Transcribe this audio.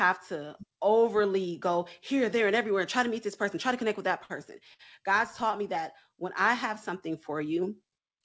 have to overly go here, there, and everywhere and try to meet this person, try to connect with that person. God's taught me that when I have something for you,